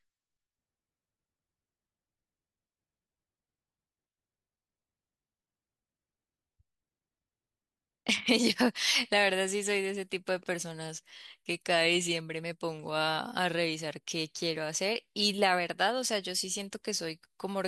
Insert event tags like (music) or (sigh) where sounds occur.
(laughs) Yo, la verdad sí soy de ese tipo de personas que cada diciembre me pongo a, a revisar qué quiero hacer y la verdad, o sea, yo sí siento que soy como